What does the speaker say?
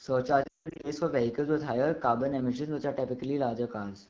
surcharges will be raised for vehicles with higher carbon eMissions which are typically larger cars